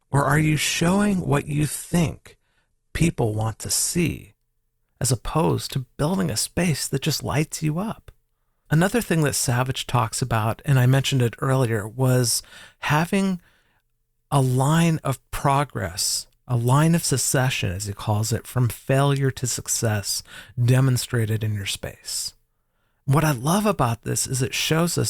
Or are you showing what you think people want to see, as opposed to building a space that just lights you up? Another thing that Savage talks about, and I mentioned it earlier, was having a line of progress, a line of secession, as he calls it, from failure to success demonstrated in your space. What I love about this is it shows us